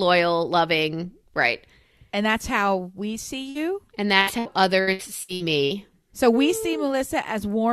loyal, loving. Right. And that's how we see you. And that's how others see me. So we mm. see Melissa as warm,